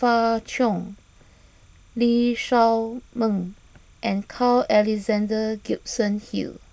Fah Cheong Lee Shao Meng and Carl Alexander Gibson Hill